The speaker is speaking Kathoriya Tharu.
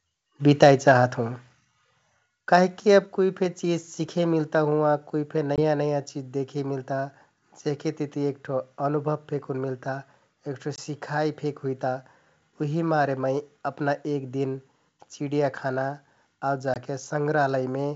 बिताइ चाहाथुँ । काहिकि कुइ फेक चिझ सिखे मिलता हुँवाँ, कुइ फे नयाँ नयाँ चिझ देखे मिलता । जेहके तिति एक ठो अनुभव फेकुन मिलता, एक ठो सिखाइ फेक हुइता उहिमारे मै अपना एक दिन चिडियाखाना आउ जाके संग्राहलयमे